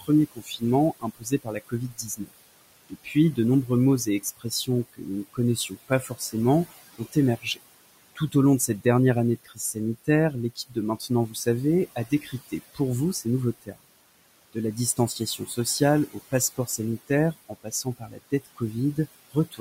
premier confinement imposé par la Covid-19. Depuis, de nombreux mots et expressions que nous ne connaissions pas forcément ont émergé. Tout au long de cette dernière année de crise sanitaire, l'équipe de Maintenant Vous savez a décrypté pour vous ces nouveaux termes. De la distanciation sociale au passeport sanitaire en passant par la dette Covid, retour